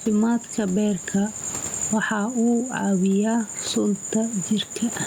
caafimaadka beerka, waxa uu caawiyaa sunta jirka.